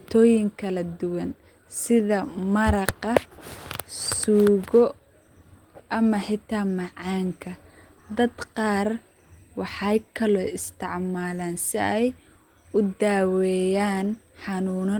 cuntoyin kala duwan, setha maraqaa suugo, amah xata macanga dad Qaar, waxaykolo isticmalaan sibay u daweeyan xanuna